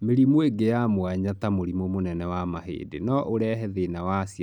Mĩrĩmũ ĩngĩ ya mwanya ta mũrimũ mũnene wa mahĩndĩ no ũrehe thĩna wa